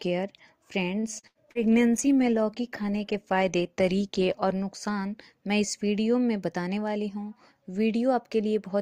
care friends pregnancy में लौकी खाने के फ़ायदे तरीके और नुकसान मैं इस वीडियो में बताने वाली हूँ वीडियो आपके लिए बहुत